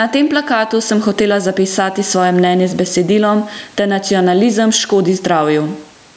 tem plakatu sem hotela zapisati svoje mnenje z besedilom, da nacionalizem škodi zdravju.